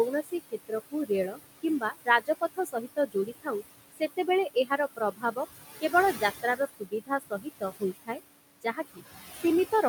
କୌଣସି କ୍ଷେତ୍ରକୁ ରେଳ କିମ୍ବା ରାଜପଥ ସହିତ ଯୋଡ଼ିଥାଉ, ସେତେବେଳେ ଏହାର ପ୍ରଭାବ କେବଳ ଯାତ୍ରାର ସୁବିଧା ସହିତ ହୋଇଥାଏ ଯାହାକି ସୀମିତ